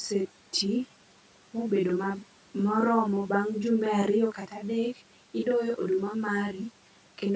osetii mobedo moromo bang jumbe ariyo kata adek idoyo oduma mari kendo